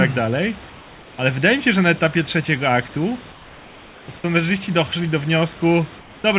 tak dalej, ale wydaje mi się, że na etapie trzeciego aktu to scenarzyści doszli do wniosku, dobra,